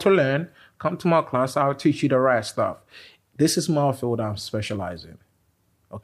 to learn, come to my class, I'll teach you the right stuff. This is my field I'm specializing.